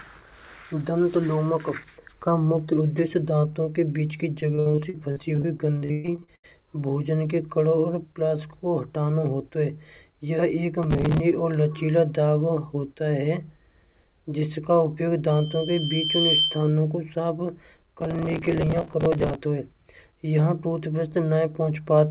दांत नमक का मुख्य उद्देश्य दांतों के बीच की जगहों से फंसी हुई गंदगी भोजन के करोण प्लस को हटाना होते हैं। एक महीने और लचीला धागा होता है के बीच में स्थानों को सब करने के लिए करो जाते हैं। यहाँ टूथब्रश्ट नहीं पहुँच पाती